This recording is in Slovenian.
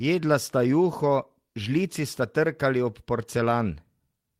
Jedla sta juho, žlici sta trkali ob porcelan.